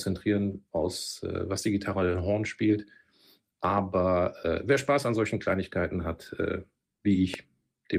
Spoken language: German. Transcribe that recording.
konzentrieren, aus, äh, was die Gitarre Horn spielt. Aber äh, wer Spaß an solchen Kleinigkeiten hat, äh, wie ich, dem